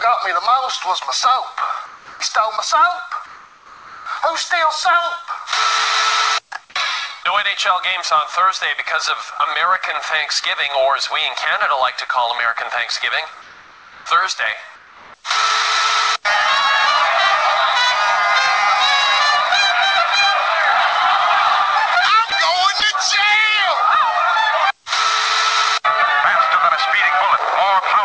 got me the most was my soap. He stole my soap. Who steals soap? No NHL games on Thursday because of American Thanksgiving, or as we in Canada like to call American Thanksgiving, Thursday.